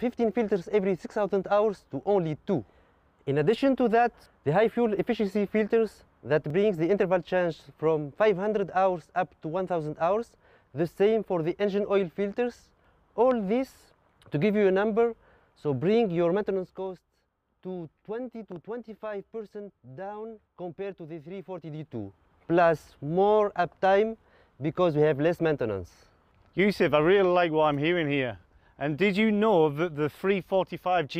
15 filters every 6000 hours to only 2. In addition to that, the high fuel efficiency filters that brings the interval change from 500 hours up to 1000 hours. The same for the engine oil filters. All this to give you a number, so bring your maintenance cost to 20 to 25% down compared to the 340D2, plus more uptime because we have less maintenance. Yusuf, I really like what I'm hearing here. And did you know that the 345